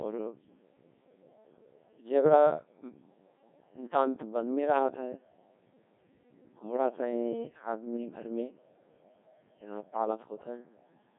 zebra नितान्त बनमे रहत हय, घोणा चाईं आदमी घरमे पालत होत हयं